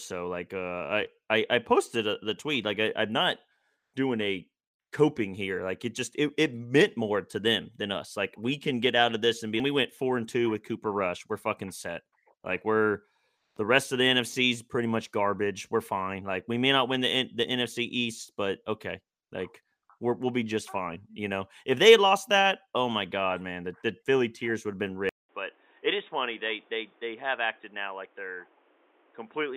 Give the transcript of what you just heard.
so like uh I I, I posted a, the tweet like I, I'm not doing a coping here. Like it just it, it meant more to them than us. Like we can get out of this and be we went four and two with Cooper Rush. We're fucking set. Like we're the rest of the NFC's pretty much garbage. We're fine. Like we may not win the the NFC East, but okay. Like we will be just fine. You know, if they had lost that, oh my god, man, the, the Philly tears would have been rich. But it is funny they they they have acted now like they're completely